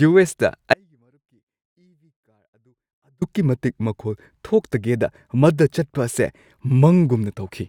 U. S. ꯇ ꯑꯗꯨꯛꯀꯤ ꯃꯇꯤꯛ ꯃꯈꯣꯜ ꯊꯣꯛꯇꯒꯦꯗ ꯃꯗꯨꯗ ꯆꯠꯄ ꯑꯁꯤ ꯃꯪꯒꯨꯝꯅ ꯇꯧꯈꯤ꯫